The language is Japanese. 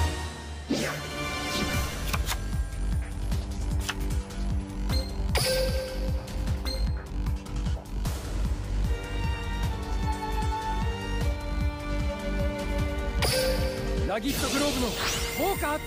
ラギットグローブの効果